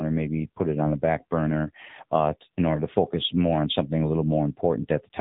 or maybe put it on the back burner uh, in order to focus more on something a little more important at the